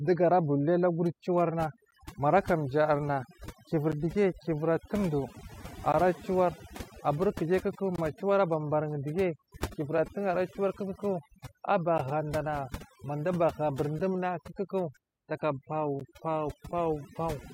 dugu arabaluja lagur ciwarna maraca jayar na kivir digiya kivir atandu ara ciwar abur kujai ku ku ku ciwar aba barir dugiya kivir a tun ara ciwar ku ku aba hadana mada abahada mada a baha burdumna kuku ku taka pawo pawo pawo